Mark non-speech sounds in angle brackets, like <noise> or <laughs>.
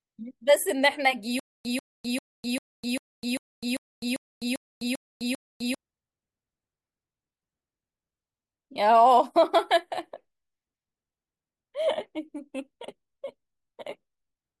مش بس ان احنا جيوش اه <laughs>